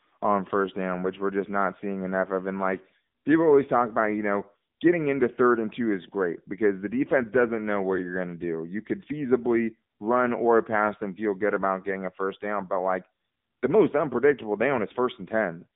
on first down, which we're just not seeing enough of. And like, people always talk about, you know, getting into third and two is great because the defense doesn't know what you're going to do. You could feasibly run or pass and feel good about getting a first down, but like the most unpredictable down is first and 10,